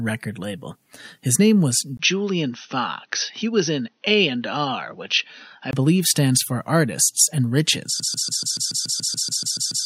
record label. His name was Julian Fox. He was in A&R, which I believe stands for Artists and Riches.